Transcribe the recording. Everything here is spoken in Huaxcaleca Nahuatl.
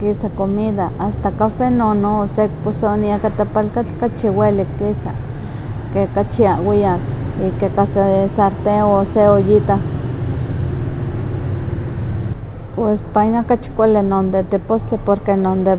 kisa comida asta kahwen no no, sekiposonia ka tepalkatl kachi welik kisa, ke kachi ahwiak, ika ka sartén o se ollita pues pa inon kachi kuali de tepostli porque non de